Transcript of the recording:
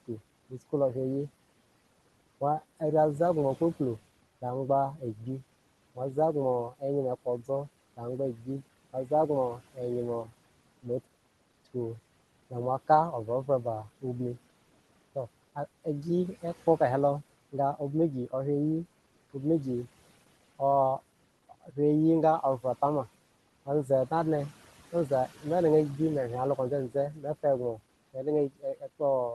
usku, usku lo ahwen ayi moae are mbze gboŋ kpuplu la agban agbi moa mbze bnoŋ enyme kpotso la angban agbi moa mbze gboŋ enyemo moa tpu chuku da moa ka ovhehen ba ubin oh agi e epo kahe lo nga ubin gi ahwen ayi ubin gi ahwen nga ovhe tama mbze dnadne mbze moa nha agbi me hwin algo dzedze me fa gboŋ me naha k kpo.